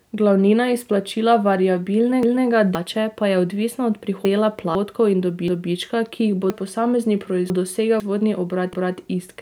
Glavnina izplačila variabilnega dela plače pa je odvisna od prihodkov in dobička, ki jih bo dosegel posamezni proizvodni obrat Iskre.